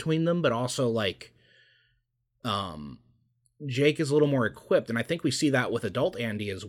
between them, but also like, um, Jake is a little more equipped, and I think we see that with adult Andy as